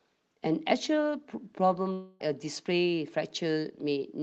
an actual problem a displaced fracture may